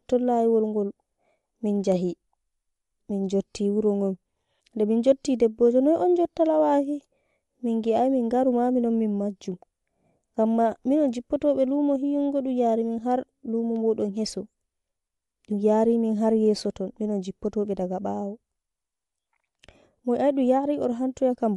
ndatton layiwol ngol minjahi minjotti wuro gon, ndemin jotti debbojo noye on jottolawaki? mingi ai mingaruma minon min majju gamma minon jopportobe lumo hingo ɗum yari min har lumo moɗon heso, ɗum yarimin har yeso ton minon jippotobe daga ɓawo. Mowi ai ɗum yari on har toya kam